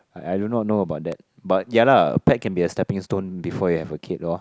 I I do not know about that but ya lah pet can be a stepping stone before you have a kid lor